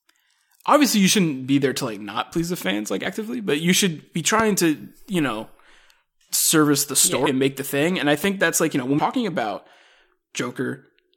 Obviously, you shouldn't be there to like not please the fans like actively, but you should be trying to you know service the story yeah. and make the thing. And I think that's like you know when talking about Joker,